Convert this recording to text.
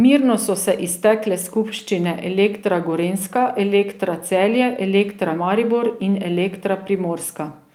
Mirno so se iztekle skupščine Elektra Gorenjska, Elektra Celje, Elektra Maribor in Elektra Primorska.